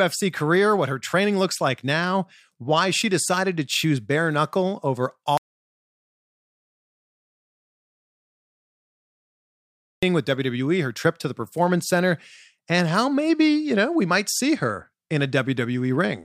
UFC career, what her training looks like now, why she decided to choose bare knuckle over all meeting with WWE, her trip to the Performance Center, and how maybe, you know, we might see her in a WWE ring